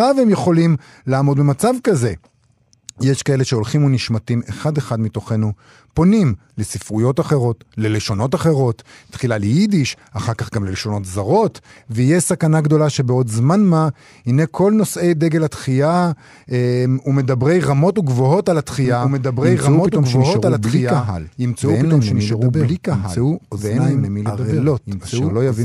רב הם יכולים לעמוד במצב כזה. יש כאלה שהולכים ונשמטים אחד-אחד מתוכנו, פונים לספרויות אחרות, ללשונות אחרות, תחילה ליידיש, אחר כך גם ללשונות זרות, ויש סכנה גדולה שבעוד זמן מה, הנה כל נושאי דגל התחייה אה, ומדברי רמות וגבוהות על התחייה, ימצאו פתאום שנשארו בלי קהל, ואין להם למי לדבר. ימצאו אוזניים ערלות, אשר לא יבינו